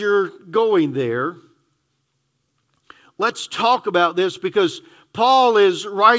you're going there, let's talk about this because Paul is writing